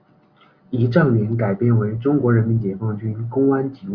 仪仗连改编为中国人民解放军公安警